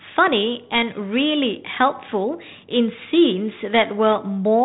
funny and really helpful in scenes that were more